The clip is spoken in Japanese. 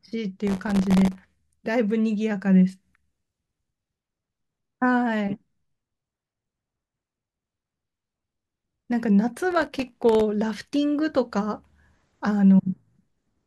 しっていう感じで、だいぶ賑やかです。はい。なんか夏は結構ラフティングとか、あの、